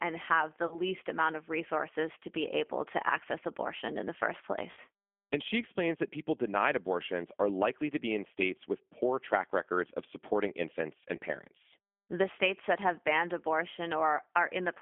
and have the least amount of resources to be able to access abortion in the first place. And she explains that people denied abortions are likely to be in states with poor track records of supporting infants and parents. The states that have banned abortion or are in the